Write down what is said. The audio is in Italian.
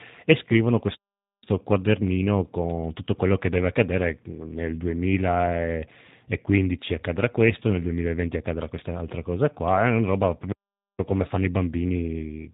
e scrivono questo quadernino con tutto quello che deve accadere nel 2000. E, 2015 accadrà questo, nel 2020 accadrà questa altra cosa qua, è una roba proprio come fanno i bambini